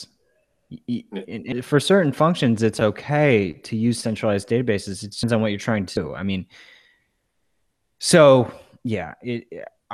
And, for certain functions, it's okay to use centralized databases. It just on what you're trying to do. I mean, so yeah, it,